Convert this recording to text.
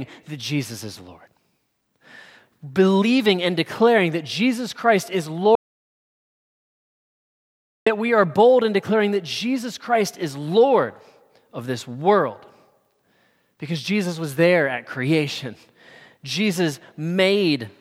that Jesus is Lord believing and declaring that Jesus Christ is Lord that we are bold in declaring that Jesus Christ is Lord of this world. Because Jesus was there at creation, Jesus made